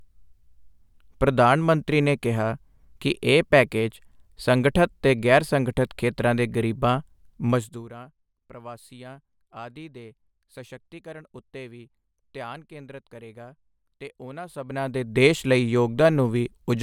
ਪ੍ਰਧਾਨ ਮੰਤਰੀ ਨੇ ਕਿਹਾ ਕਿ ਇਹ ਪੈਕੇਜ ਸੰਗਠਤ ਤੇ ਗ਼ੈਰ ਸੰਗਠਤ ਖੇਤਰਾਂ ਦੇ ਗ਼ਰੀਬਾਂ, ਮਜ਼ਦੂਰਾਂ, ਪ੍ਰਵਾਸੀਆਂ ਆਦਿ ਦੇ ਸਸ਼ੱਕਤੀਕਰਣ ਉੱਤੇ ਵੀ ਧਿਆਨ ਕੇਂਦ੍ਰਿਤ ਕਰੇਗਾ ਤੇ ਉਨ੍ਹਾਂ ਸਭਨਾਂ ਦੇ ਦੇਸ਼ ਲਈ ਯੋਗਦਾਨ ਨੂੰ ਵੀ